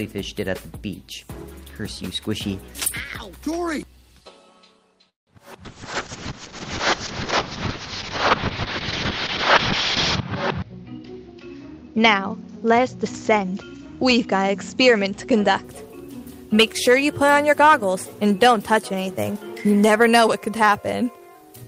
jellyfish did at the beach. Curse you, Squishy. Ow, Dory! Now, let's descend. We've got an experiment to conduct. Make sure you put on your goggles and don't touch anything. You never know what could happen.